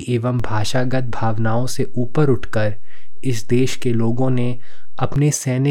एवं भाषागत भावनाओं से ऊपर उठकर इस देश के लोगों ने अपने सैनिक